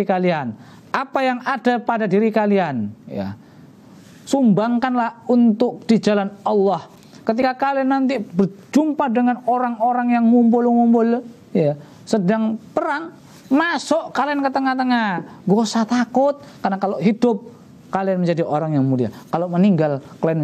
kalian. Apa yang ada pada diri kalian, ya. Sumbangkanlah untuk di jalan Allah. Ketika kalian nanti berjumpa dengan orang-orang yang ngumpul-ngumpul, ya, sedang perang, masuk kalian ke tengah-tengah. Gak usah takut karena kalau hidup kalian menjadi orang yang mulia. Kalau meninggal, kalian